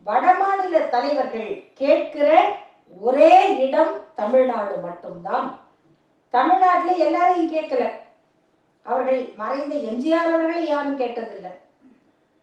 வடமாநில தலைவர்கள் கேட்கிற ஒரே இடம் தமிழ்நாடு மட்டும்தான் தமிழ்நாட்டில் எல்லாரையும் கேட்கல அவர்கள் மறைந்த எம்ஜிஆர் அவர்களை யாரும் கேட்டதில்லை